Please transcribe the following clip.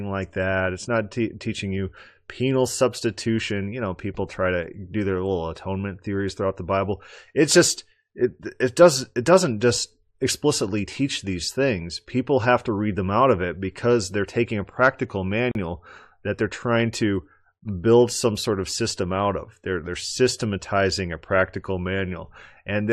like that. It's not te- teaching you penal substitution. You know, people try to do their little atonement theories throughout the Bible. It's just it it does it doesn't just explicitly teach these things. People have to read them out of it because they're taking a practical manual that they're trying to build some sort of system out of. They're they're systematizing a practical manual, and